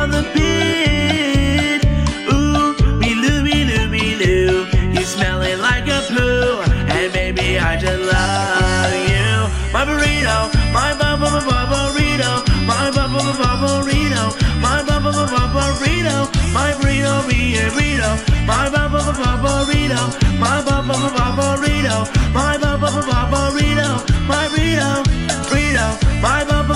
I just love you. My burrito, my bu bu bu burrito, my bu bu bu burrito, my bu bu bu burrito, my burrito be a burrito, my bu bu bu burrito, my bu bu bu burrito, my bu bu bu burrito, my burrito, burrito, my bu